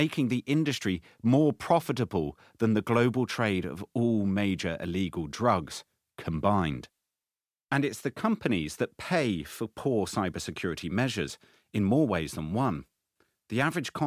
making the industry more profitable than the global trade of all major illegal drugs combined. And it's the companies that pay for poor cybersecurity measures in more ways than one. The average